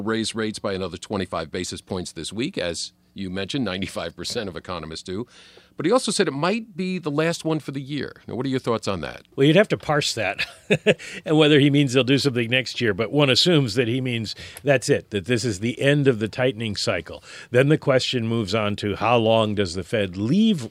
raise rates by another 25 basis points this week, as you mentioned, 95% of economists do. But he also said it might be the last one for the year. Now, what are your thoughts on that? Well, you'd have to parse that and whether he means they'll do something next year. But one assumes that he means that's it, that this is the end of the tightening cycle. Then the question moves on to how long does the Fed leave